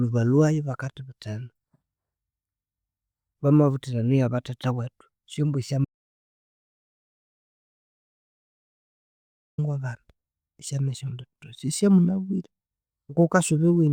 balhwayu ibakathibitha enu, bamabuthira enu yabathatha wethu, esyombwe syamalhasa congo abandi isyanesyandibithu esyo esyamunabwire. Ghukabya ghukasuba ewenyu